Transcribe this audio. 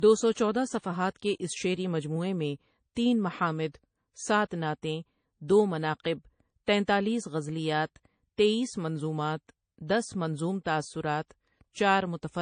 دو سو چودہ صفحات کےاس شعری مجموعےمیں تین محامد، ساتھ نعتیں، دو مناقِب، تینتالیس غزلیات تییس منظومات، دس منظوم تاثرات، چار متفرق